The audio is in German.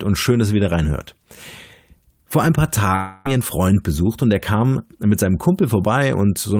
und schön, dass ihr wieder reinhört. Vor ein paar Tagen mir ein Freund besucht und er kam mit seinem Kumpel vorbei und so